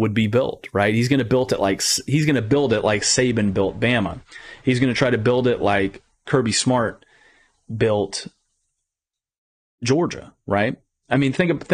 would be built, right? He's going to build it like he's going to build it like Saban built Bama. He's going to try to build it like Kirby Smart built Georgia, right? I mean, think think